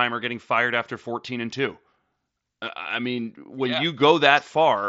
getting fired after 14 and 2. I mean, when yeah. you go that far